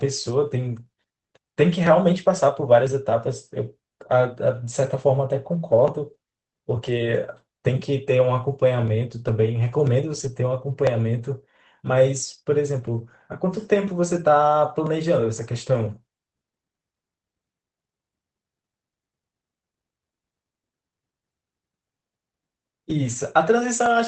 pessoa. Tem tem que realmente passar por várias etapas. Eu, a- a- de certa forma, até concordo, porque tem que ter um acompanhamento também. Recomendo você ter um acompanhamento. Mas, por exemplo, há quanto tempo você está planejando essa questão? Isso. A transição, eu acho